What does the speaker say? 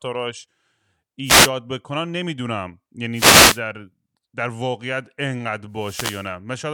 طرفداراش ایجاد بکنن نمیدونم یعنی در در در واقعیت انقدر باشه یا نه من شاید